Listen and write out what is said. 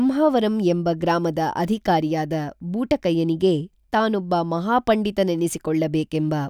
ಬ್ರಹ್ಮಾವರಂ ಎಂಬ ಗ್ರಾಮದ ಅಧಿಕಾರಿಯಾದ ಬೂಟಕಯ್ಯನಿಗೇ ತಾನೊಬ್ಬ ಮಹಾಪಂಡಿತ ನೆನಿಸಿ ಕೊಳ್ಳ ಬೇಕೇಂಬ